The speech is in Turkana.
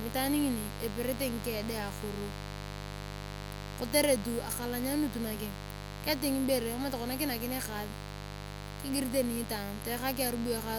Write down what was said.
itaani ngini epejete ngide keng ka akoro kotere tu akalanyanut nakena keting ibere ama keinaken ekaas kigir taani